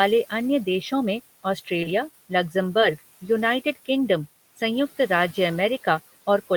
वाले अन्य देशों में ऑस्ट्रेलिया, लक्ज़मबर्ग, यूनाइटेड किंगडम, संयुक्त राज्य अमेरिका और